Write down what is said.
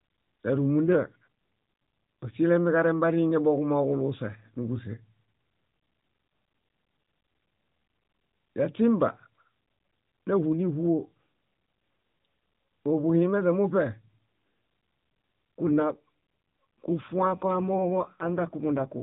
Nárumunda, ósilemiġareŋ bariŋe boġumooġo kuluuse. Yaśimba, náhuniĥuo. Óo buhimeźe muṗe kunab kufuã koamooġo andakuḃundaku,